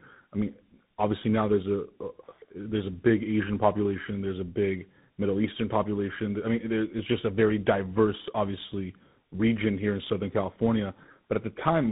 I mean, obviously now there's a there's a big Asian population, there's a big Middle Eastern population. I mean, there, it's just a very diverse, obviously, region here in Southern California. But at the time,